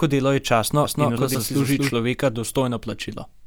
delo je častno in delo zasluži človeka dostojno plačilo!